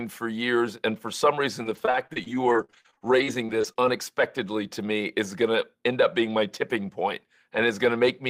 for years. And for some reason, the fact that you are raising this unexpectedly to me is going to end up being my tipping point and is going to make me